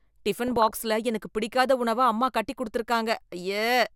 Tiffin பாக்ஸில எனக்கு பிடிக்காத உணவ அம்மா கட்டி கொடுத்திருக்காங்க, அய்யே.